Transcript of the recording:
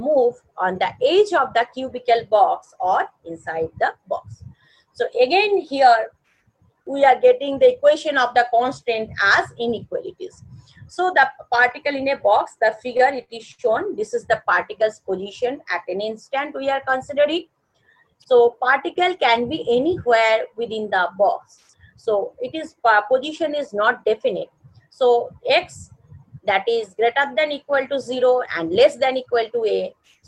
move on the edge of the cubical box or inside the box. So again here we are getting the equation of the constraint as inequalities. So the particle in a box, the figure it is shown, this is the particle's position at an instant we are considering so particle can be anywhere within the box. So it is uh, position is not definite. So x that is greater than equal to 0 and less than equal to a.